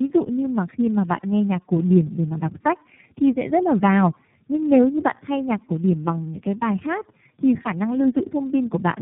dụ như mà khi mà bạn nghe nhạc cổ điển để mà đọc sách thì sẽ rất là vào. Nhưng nếu như bạn thay nhạc cổ điển bằng những cái bài hát thì khả năng lưu giữ thông tin của bạn